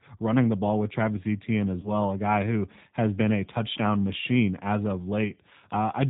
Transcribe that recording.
running the ball with Travis Etienne as well, a guy who has been a touchdown machine as of late. Uh, I